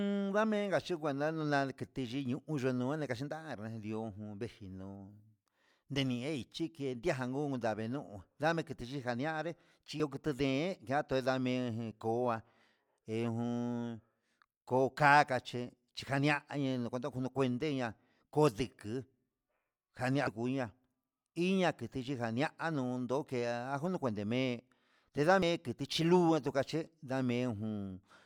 ndamenka chín naguenka na'a ndandikiti ni yuu nanu nakachian na'a ndio vengui nuu ndeinei chiki ndi'á, janjun ndainuu ndani kechika ndiani chiyo kutu yuu nden, yatun ndamen ko'o ko'a ejun kó kakachi chijaniania nojunta ndoku ni kuente ña'a kondiku jania tukuña'a, iiña nachi ndukani'a nunndakde ajun nuu kuente me'e tendame keti chiluu kue tekache ndame'e, ujun